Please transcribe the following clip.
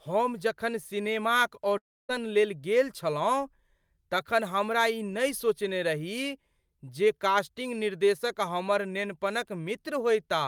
हम जखन सिनेमाक ऑडिशन लेल गेल छलहुँ तखन हमरा ई नहि सोचने रही जे कास्टिंग निर्देशक हमर नेनपनक मित्र होयताह।